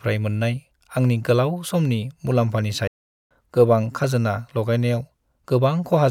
मोननाय आंनि गोलाव समनि मुलाम्फानि सायाव गोबां खाजोना लागायनायाव गोबां खहा